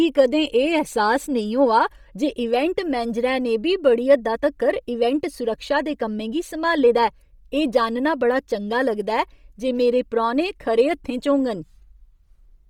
कदें एह् ऐह्सास नेईं होआ जे इवेंट मैनेजरै ने बी बड़ी हद्दा तक्कर इवेंट सुरक्षा दे कम्में गी सम्हाले दा ऐ! एह् जानना बड़ा चंगा लगदा ऐ जे मेरे परौह्ने खरे हत्थें च होङन।